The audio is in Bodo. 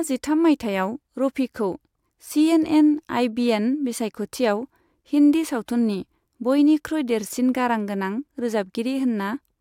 जिथाम माइथायाव रफीखौ सीएनएन आईबीएन बिसायख'थिआव हिन्दी सावथुननि बयनिख्रुइ देरसिन गारां गोनां रोजाबगिरि होनना